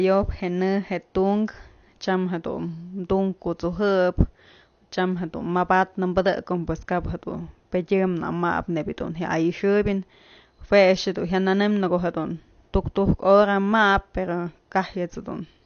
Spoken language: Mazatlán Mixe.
pa'ëyobë je'e në je'e tunkë tyam jedun tunk kut'sujëbë tyam jedun mabadnë pëdëkombë pues kap jedun pedyë na mabë nebyë jya aixëbyëp jue a'ax jedun jya nënëm në ko'o jedun tuk tuk hora mabë pero kajyë ëjt's jedun